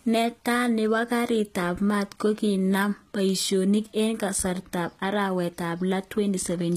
Netaa nepo garit ap mat kokiname paishonik eng kasartap arawet ap lo 2017